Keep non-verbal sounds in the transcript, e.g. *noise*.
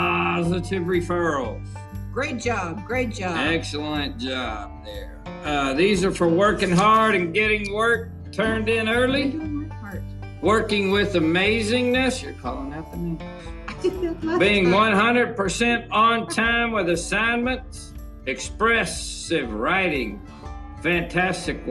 positive referrals. Great job. Great job. Excellent job there. Uh, these are for working hard and getting work turned in early. Working with amazingness. You're calling out the names. *laughs* Being 100% on time with assignments. Expressive writing. Fantastic